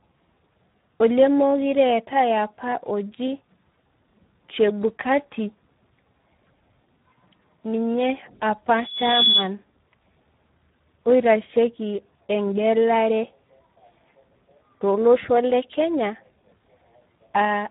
olemokure etaaii oji chebukati ninye apa chairman eng'elare tolosho le kenya aa